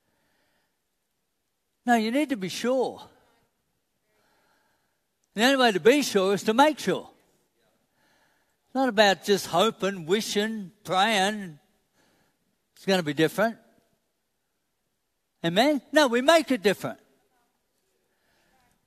Now, you need to be sure. The only way to be sure is to make sure. It's not about just hoping, wishing, praying. It's going to be different. Amen? No, we make it different.